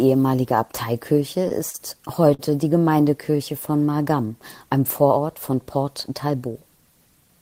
ehemalige Abteikirche ist heute die Gemeindekirche von "Margam", einem Vorort von Port Talbot.